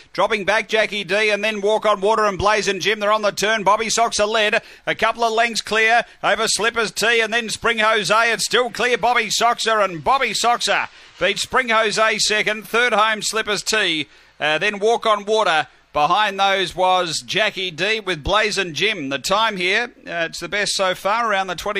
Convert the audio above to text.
Dropping back, Jackie D and then Walk on Water and Blazing Jim. They're on the turn. Bobby Soxer led. A couple of lengths clear. Over Slippers T and then Spring Jose. It's still clear. Bobby Soxer and Bobby Soxer beat Spring Jose second. Third home, Slippers T. Uh, then Walk on Water. Behind those was Jackie D with Blazing Jim. The time here, uh, it's the best so far, around the